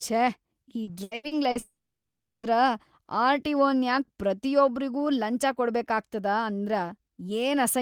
ಛೇ ಈ driving licence ಆರ್.ಟಿ.ಒ.ನ್ಯಾಗ್ ಪ್ರತಿಯೊಬ್ರಿಗೂ ಲಂಚಾ ಕೊಡಬೇಕಾಗ್ತದ ಅಂದ್ರ ಏನ್‌ ಅಸೈ